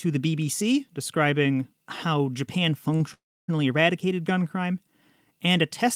to the BBC describing how Japan functionally eradicated gun crime, and a